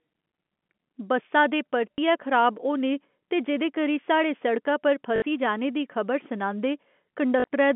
बस्सा दे परतियै खराब होने ते जेह्दे करी साढ़े सड़का पर फसी जाने दी खबर सनांदे कंडक्टरै